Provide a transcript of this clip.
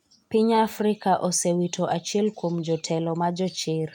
Piny Afrika osewito achiel kuom jotelo ma jochir,